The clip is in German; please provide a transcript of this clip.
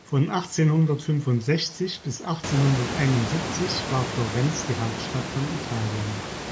Von achtzehnhundertfünfundsechzig bis achtzehnhunderteinundsiebzig war Florenz die Hauptstadt von Italien.